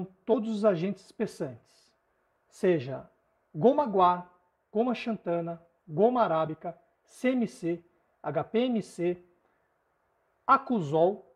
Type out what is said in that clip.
todos os agentes espessantes, seja goma guar, goma xantana, goma arábica, CMC, HPMC, acusol